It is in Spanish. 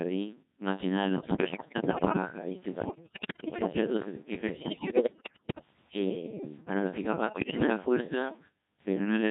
perdí, más que nada en la zona de la espalda baja, ¿viste? Para, que para ciertos ej- ejercicios, eh, para los que capaz que tengo la fuerza, pero no la